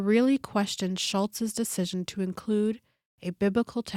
really questioned Schulz's decision to include a biblical